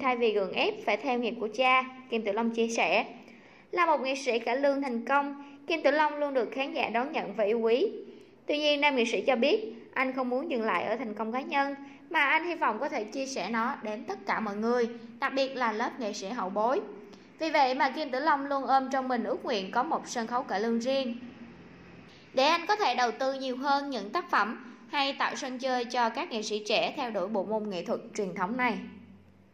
thay vì gượng ép phải theo nghiệp của cha, Kim Tử Long chia sẻ. Là một nghệ sĩ cả lương thành công, Kim Tử Long luôn được khán giả đón nhận và yêu quý. Tuy nhiên, nam nghệ sĩ cho biết anh không muốn dừng lại ở thành công cá nhân mà anh hy vọng có thể chia sẻ nó đến tất cả mọi người, đặc biệt là lớp nghệ sĩ hậu bối. Vì vậy mà Kim Tử Long luôn ôm trong mình ước nguyện có một sân khấu cải lương riêng. Để anh có thể đầu tư nhiều hơn những tác phẩm hay tạo sân chơi cho các nghệ sĩ trẻ theo đuổi bộ môn nghệ thuật truyền thống này.